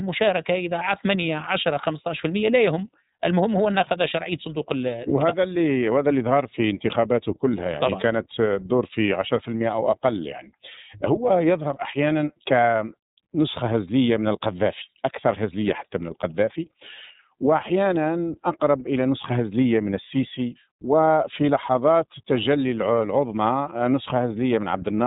المشاركه اذا 8 10 15% لا يهم المهم هو انه اخذ شرعيه صندوق ال وهذا اللي وهذا اللي ظهر في انتخاباته كلها يعني طبعا. كانت الدور في 10% او اقل يعني هو يظهر احيانا كنسخه هزليه من القذافي اكثر هزليه حتى من القذافي واحيانا اقرب الى نسخه هزليه من السيسي وفي لحظات تجلي العظمى آه، نسخة هزلية من عبد